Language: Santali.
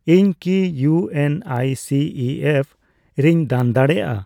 ᱤᱧᱠᱤ U N I C E F ᱨᱮᱧ ᱫᱟᱱ ᱫᱟᱲᱮᱭᱟᱜᱼᱟ?